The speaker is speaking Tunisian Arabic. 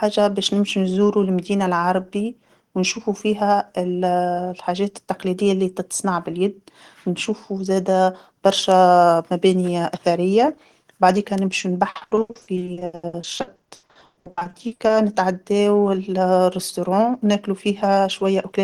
حاجة باش نمشو نزورو المدينه العربي ونشوفو فيها ال-الحاجات التقليديه اللي تتصنع باليد، نشوفو زاده برشا مباني أثريه، بعديكا نمشو نبحرو في الشط، وبعديكا نتعداو المطعم، ناكلوا فيها شويه أكلات